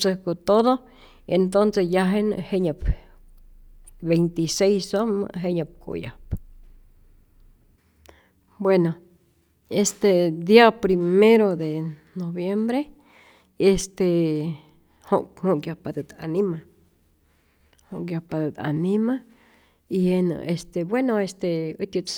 todo, entonce ya jenä jenyap veinti seis'ojmä jenya'p ko'yajpa, bueno este dia primero de noviembre este jo' jo'nhkyajpatät anima, jo'nhkyajpatät anima y jenä este bueno este äjtyät